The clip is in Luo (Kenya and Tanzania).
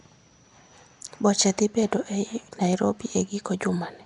Boche dhi bedo ei Nairobi e giko jumani